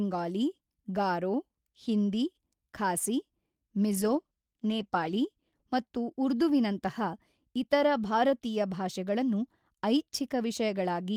ಬೆಂಗಾಲಿ, ಗಾರೋ, ಹಿಂದಿ, ಖಾಸಿ, ಮಿಝೊ, ನೇಪಾಳಿ ಮತ್ತು ಉರ್ದುವಿನಂತಹ ಇತರ ಭಾರತೀಯ ಭಾಷೆಗಳನ್ನು ಐಚ್ಛಿಕ ವಿಷಯಗಳಾಗಿ